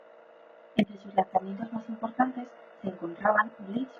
Entre sus lanzamientos más importantes se encontraban Bleach